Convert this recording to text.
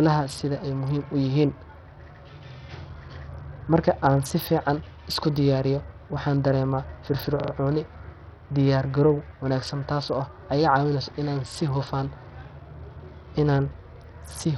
howlaha sida ay muhiim u yihiin. Marka aan si fiican isku diyaariyo, waxaan dareemaa firfircooni iyo diyaargarow wanaagsan, taasoo iga caawisa in aan si